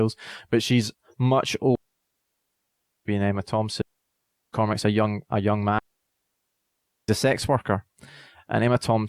But she's much older, being Emma Thompson. McCormack's a young a young man, a sex worker and Emma